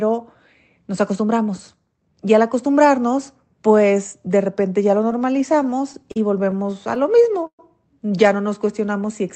nos acostumbramos. Y al acostumbrarnos, pues de repente ya lo normalizamos y volvemos a lo mismo. Ya no nos cuestionamos si